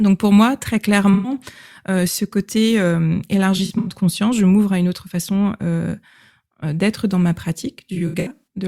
Donc pour moi, très clairement, euh, ce côté euh, élargissement de conscience, je m'ouvre à une autre façon euh, d'être dans ma pratique du yoga, de